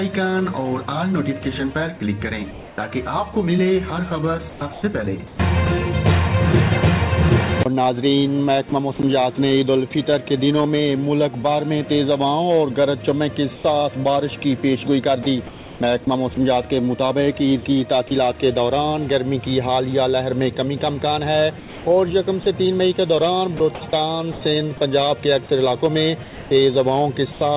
icon और all notification पर click करें ताकि आपको मिले हर खबर सबसे पहले नाजरीन महकमा मौसम जात ने ईदालफ़ितर के दिनों में मुलक भर में तेज़ हवाओं और गरज चमक के साथ बारिश की पेशगोई कर दी महकमा मौसम जात के मुताबिक ईद की तातीलات के दौरान गर्मी की हालिया लहर में कमी का अमकान है और यकम से तीन मई के दौरान बलोचिस्तान सिंध पंजाब के अक्सर इलाकों में तेज़ हवाओं के साथ